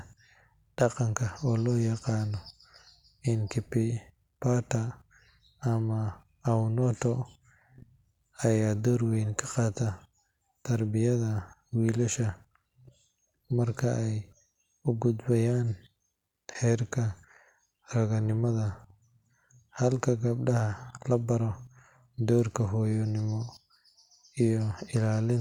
dhaqanka oo loo yaqaan Enkipaata ama Eunoto ayaa door weyn ka qaata tarbiyadda wiilasha marka ay u gudbayaan heerka raggannimada, halka gabdhaha la baro doorka hooyonimo iyo ilaalinta